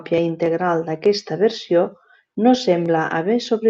còpia integral d'aquesta versió no sembla haver